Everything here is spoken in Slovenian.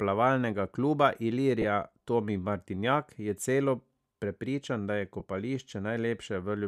plavalnega kluba Ilirija Tomi Martinjak je celo prepričan, da je kopališče najlepše v